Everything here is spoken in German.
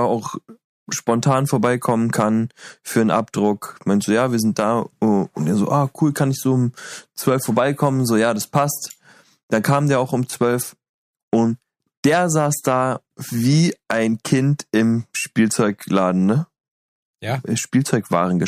auch spontan vorbeikommen kann für einen Abdruck. Meint so, ja, wir sind da. Oh, und er so, ah, cool, kann ich so um 12 vorbeikommen? So, ja, das passt. Dann kam der auch um 12 und der saß da wie ein Kind im Spielzeugladen, ne? Ja. Äh, Spielzeugwarengeschäft